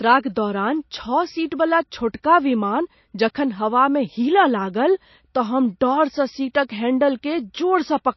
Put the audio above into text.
दौरान छओ सीटवला छोटका विमान जखन हवामे हिलय लागल तँ हम डरसँ सीटक हैंडलकेँ जोरसँ